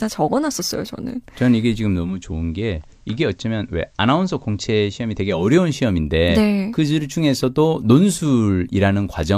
적어놨었어요 저는. 저는 이게 지금 너무 좋은 게 이게 어쩌면 왜 아나운서 공채 시험이 되게 어려운 시험인데 네. 그 중에서도 논술이라는 과정을